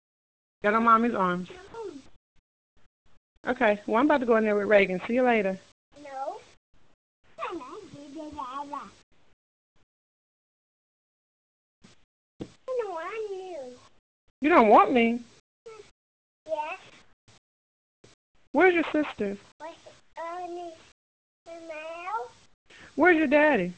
Get on mommy's arms. Okay, well, I'm about to go in there with Reagan. See you later. No. You don't want me. Yes. Where's your sister? Where's, um, Where's your daddy?